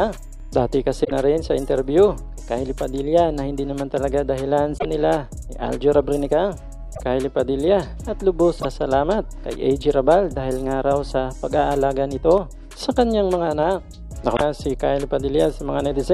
Dati kasi na rin sa interview kay Kylie Padilla na hindi naman talaga dahilan nila ni Aljo Rabernica. Kylie Padilla at lubos pasasalamat kay AJ Rabal dahil nga raw sa pag-aalaga nito sa kanyang mga anak na nga si Kyle Padilla sa mga netizen